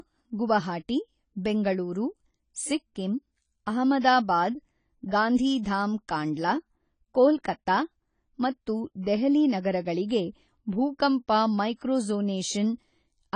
ಗುವಾಹಟಿ, ಬೆಂಗಳೂರು, ಸಿಕ್ಕಿಂ, ಅಹಮದಾಬಾದ್, ಗಾಂಧಿಧಾಮ್ ಕಾಂಡ್ಲಾ, ಕೋಲ್ಕತಾ ಮತ್ತು ದೆಹಲಿ ನಗರಗಳಿಗೆ ಭೂಕಂಪ ಮೈಕ್ರೋಝೋನೇಷನ್